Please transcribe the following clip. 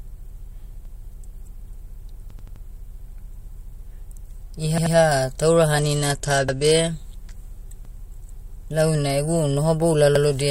iha taura hanina ta beh, lau ina egu nohobou lalodiai